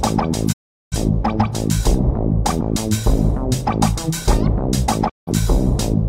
Thank